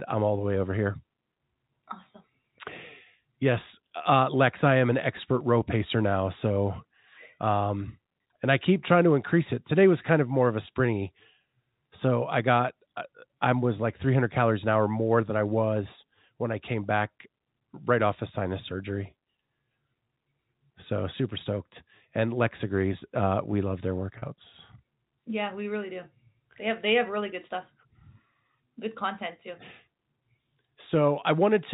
I'm all the way over here. Awesome. Yes, uh, Lex, I am an expert row pacer now. So, um, and I keep trying to increase it. Today was kind of more of a sprinty, so I got uh, I was like 300 calories an hour more than I was when I came back right off a of sinus surgery. So super stoked. And Lex agrees. Uh, we love their workouts. Yeah, we really do. They have they have really good stuff. Good content too. So I wanted